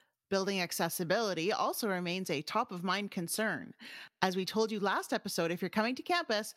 Building accessibility also remains a top of mind concern. As we told you last episode, if you're coming to campus,